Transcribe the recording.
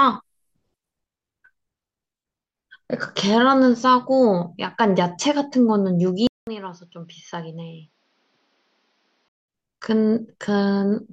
그러니까 계란은 싸고 약간 야채 같은 거는 유기농이라서 좀 비싸긴 해. 근, 근,